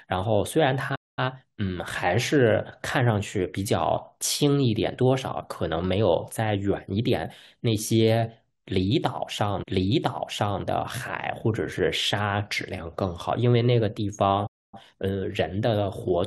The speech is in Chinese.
然后虽然它嗯还是看上去比较轻一点，多少可能没有再远一点那些离岛上的海或者是沙质量更好，因为那个地方呃人的活